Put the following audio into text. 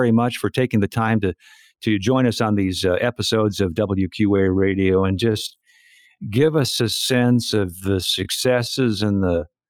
much for taking the time to to join us on these uh, episodes of WQA Radio and just give us a sense of the successes and the